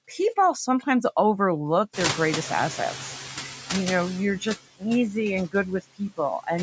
people sometimes overlook their greatest assets. You know, you're just easy and good with people, and